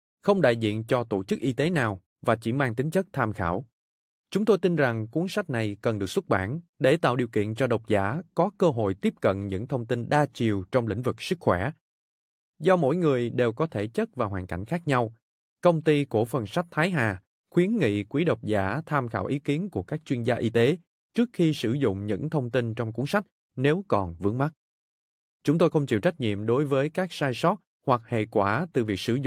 không đại diện cho tổ chức y tế nào và chỉ mang tính chất tham khảo chúng tôi tin rằng cuốn sách này cần được xuất bản để tạo điều kiện cho độc giả có cơ hội tiếp cận những thông tin đa chiều trong lĩnh vực sức khỏe do mỗi người đều có thể chất và hoàn cảnh khác nhau công ty cổ phần sách thái hà khuyến nghị quý độc giả tham khảo ý kiến của các chuyên gia y tế trước khi sử dụng những thông tin trong cuốn sách nếu còn vướng mắt Chúng tôi không chịu trách nhiệm đối với các sai sót hoặc hệ quả từ việc sử